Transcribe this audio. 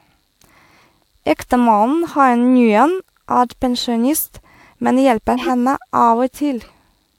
Ektemannen Hai Nguyen er pensjonist, men hjelper henne av og til.